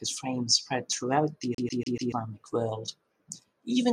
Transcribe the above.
his fame spread throughout the Islamic world, even